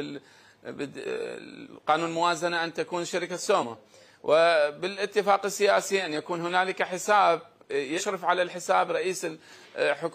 بال بالقانون الموازنة أن تكون شركة سومو وبالاتفاق السياسي أن يكون هنالك حساب يشرف على الحساب رئيس آه، حكومة